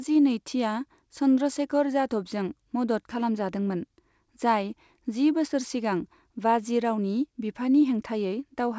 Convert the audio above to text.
नैथिआ चन्द्रशेखर जाधवजों मदद खालामजादोंमोन, जाय जि बोसोर सिगां बाजी रावनि बिफानि हेंथायै दावहा